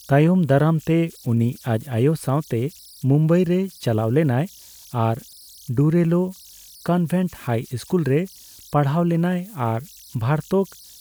ᱛᱟᱭᱚᱢ ᱫᱟᱨᱟᱢ ᱛᱮ ᱩᱱᱤ ᱟᱡ ᱟᱭᱳ ᱥᱟᱣ ᱛᱮ ᱢᱩᱢᱵᱟᱭ ᱨᱮ ᱪᱟᱞᱟᱣ ᱞᱮᱱᱟᱭ ᱟᱨ ᱰᱩᱨᱮᱞᱳ ᱠᱚᱱᱵᱷᱮᱱᱴ ᱦᱟᱭ ᱤᱥᱠᱩᱞ ᱨᱮ ᱯᱟᱲᱦᱟᱣ ᱞᱮᱱᱟᱭ ᱟᱨ ᱵᱷᱟᱨᱛᱚᱠ